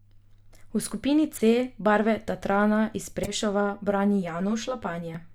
V skupini C barve Tatrana iz Prešova brani Januš Lapajne.